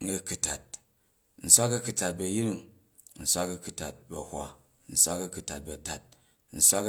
a̱kutat, nswak a̱kutat bu̱ a̱yring nswak a̱kutat bu̱ a̱hwa nswak a̱kutat bu̱ a̱tat nswak